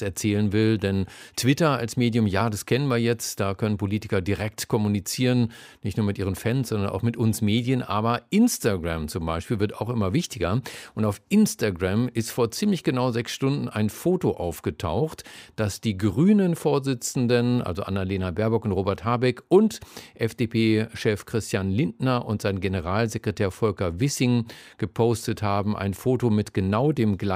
erzählen will. Denn Twitter als Medium, ja, das kennen wir jetzt. Da können Politiker direkt kommunizieren, nicht nur mit ihren Fans, sondern auch mit uns Medien. Aber Instagram zum Beispiel wird auch immer wichtiger. Und auf Instagram ist vor ziemlich genau sechs Stunden ein Foto aufgetaucht, das die Grünen-Vorsitzenden, also Annalena Baerbock und Robert Habeck und FDP-Chef Christian Lindner und sein Generalsekretär Volker Wissing gepostet gepostet haben, ein Foto mit genau dem